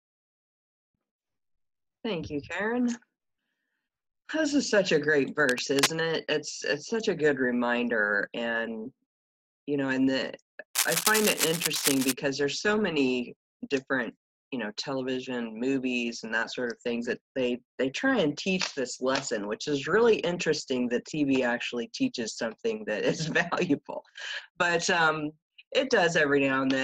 Thank you, Karen. This is such a great verse, isn't it? It's it's such a good reminder, and you know, and the I find it interesting because there's so many different you know television movies and that sort of things that they they try and teach this lesson which is really interesting that tv actually teaches something that is valuable but um it does every now and then